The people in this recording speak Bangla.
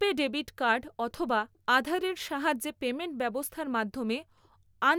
ডেবিট কার্ড অথবা আধারের সাহায্যে পেমেন্ট ব্যবস্থার মাধ্যমে